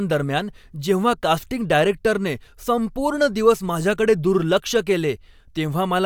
दरम्यान जेव्हा कास्टिंग डायरेक्टरने संपूर्ण दिवस माझ्याकडे दुर्लक्ष केले तेव्हा मला